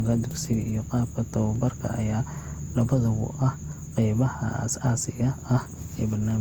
dugsiga iyo qaabka tababarka ayaa labaduba ah qaybaha aasaasiga ah ee barnaamijka.